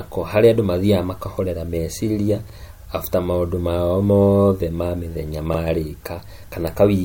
harĩa andũ mathiyaga makahorera meciria after maũndũ mao mothe ma mĩthenya marĩka. Kana